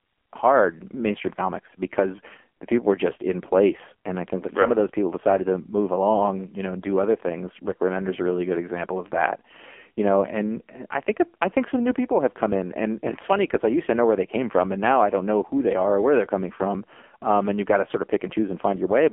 hard, mainstream comics, because the people were just in place. And I think that right. some of those people decided to move along, you know, and do other things. Rick Remender's a really good example of that, you know. And, I think if, I think some new people have come in, and, and it's funny because I used to know where they came from, and now I don't know who they are or where they're coming from. Um, and you've got to sort of pick and choose and find your way.